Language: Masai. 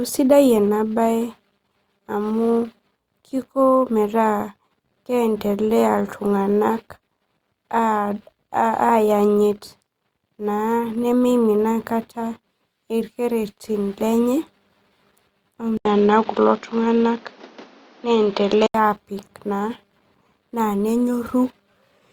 sidai enabae amu kiko metaa keendele ltunganak ayanyit na nimimin akata ilkererin lenye ana kulo tunganak niendelea apik na nenyoru